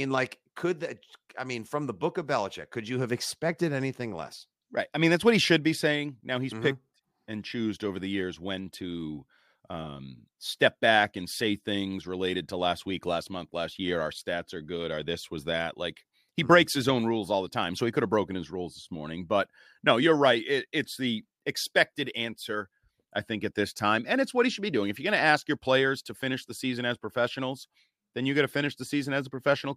like, could that? I mean, from the book of Belichick, could you have expected anything less? Right. I mean, that's what he should be saying. Now he's mm-hmm. picked and choosed over the years when to um, step back and say things related to last week, last month, last year. Our stats are good. Our this was that. Like he mm-hmm. breaks his own rules all the time. So he could have broken his rules this morning. But no, you're right. It, it's the expected answer, I think, at this time. And it's what he should be doing. If you're going to ask your players to finish the season as professionals, then you got to finish the season as a professional